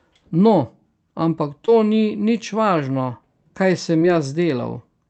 No, ampak to ni nič važno, kaj sem jaz delal.